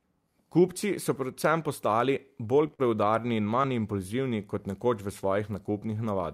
Kupci so predvsem postali bolj preudarni in manj impulzivni kot nekoč v svojih nakupnih navadah.